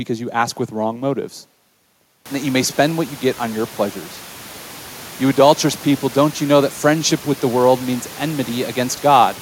because you ask with wrong motives, that you may spend what you get on your pleasures. You adulterous people, don't you know that friendship with the world means enmity against God?